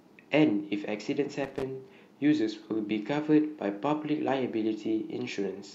and if accidents happen users will be covered by public liability insurance